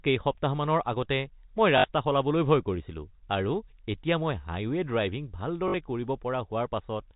কেইসপ্তাহমানৰ আগতে মই ৰাস্তা সলাবলৈ ভয় কৰিছিলোঁ আৰু এতিয়া মই হাইৱে’ ড্ৰাইভিঙ ভালদৰে কৰিব পৰাৰ হোৱাৰ